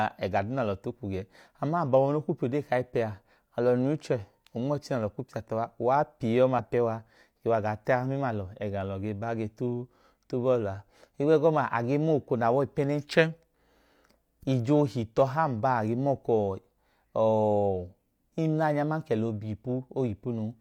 nẹ alọ tu kwu gẹn. Ama abọ noo kwu piya ode ku ayipẹ a, alọ nunu ichẹ onma ọchi nu alọ kwu piya tọha. Uwa pii ọma, pẹ wa gaa ta mẹmla alọ ẹga nẹ alọ ge ba ge tau bọọlu a. Ohigbu ẹgọma, a gee mọọ, eko nẹ a wẹ ọyipẹnẹnchẹ, ija oohe tọha n baa, a ge mọọ ka ọọ ọọ, imlanyi aman ka ọda oobi ipu o yọ ipu nun.